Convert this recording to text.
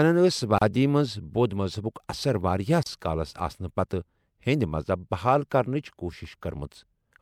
ٲس وادی منٛز بود مذہبُک اثر واریاہس کالس آسنہٕ پتہٕ ہیٚنٛدۍ مذہب بحال کرنٕچ کوٗشِش کٔرمٕژ،